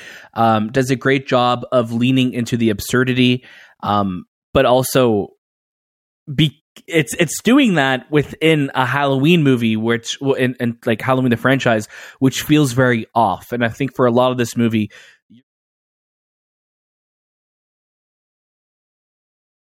um, does a great job of leaning into the absurdity, um, but also be it's it's doing that within a Halloween movie, which and, like Halloween the franchise, which feels very off. And I think for a lot of this movie, you're going to be just like a little, you know, dumbstruck, just being like, "Oh,